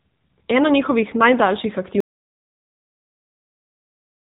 Ena njihovih najdaljših aktivnosti